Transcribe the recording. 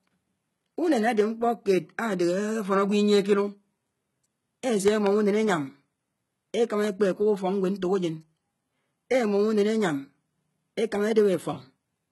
ùnén ádé mkpó kéd ádéhé áfón ágwò ínyié kílùñ, ésémùm ùnén ényám ékámá ékpé ákùk ùfókñgwéd ñtòkásén, émùm ùnén ényám ékámá ébéd áfóñ,